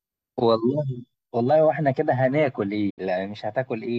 والله والله واحنا كده هناكل ايه لا مش هتاكل ايه